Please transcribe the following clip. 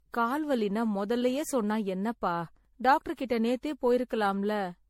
கால் வலின்னா மொதல்லயே சொன்னா என்னப்பா? டாக்டர்கிட்ட நேத்தே போயிருக்கலாம்ல...